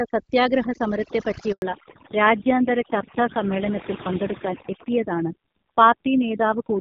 സത്യാഗ്രഹ സമരത്തെപ്പറ്റിയുള്ള രാജ്യാന്തര ചർച്ചാ സമ്മേളനത്തിൽ പങ്കെടുക്കാൻ എത്തിയതാണ് പാർട്ടി നേതാവു